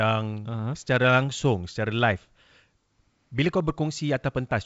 yang uh-huh. secara langsung, secara live. Bila kau berkongsi atas pentas,